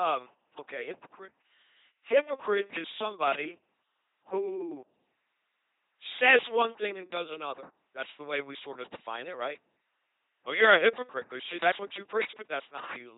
um, okay, hypocrite. Hypocrite is somebody who says one thing and does another. That's the way we sort of define it, right? Well, you're a hypocrite because that's what you preach, but that's not how you